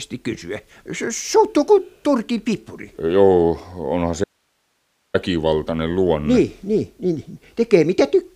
kysyä. Suuttuu kuin turki pippuri. Joo, onhan se väkivaltainen luonne. Niin, niin, niin, niin, tekee mitä tykkää.